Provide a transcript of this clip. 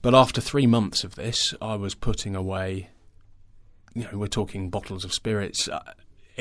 But after three months of this, I was putting away. You know, we're talking bottles of spirits uh,